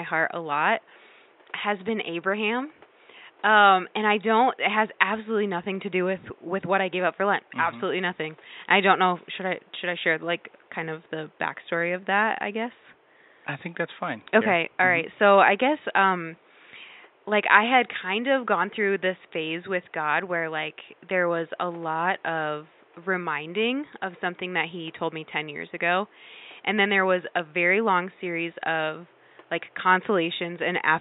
heart a lot has been Abraham. Um, and I don't. It has absolutely nothing to do with with what I gave up for Lent. Mm-hmm. Absolutely nothing. I don't know. Should I should I share like kind of the backstory of that? I guess. I think that's fine. Okay. Yeah. All mm-hmm. right. So I guess um, like I had kind of gone through this phase with God where like there was a lot of reminding of something that he told me 10 years ago. And then there was a very long series of like consolations and